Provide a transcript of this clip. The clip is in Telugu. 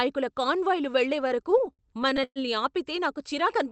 నాయకుల కాన్వాయ్లు వెళ్ళే వరకు మనల్ని ఆపితే నాకు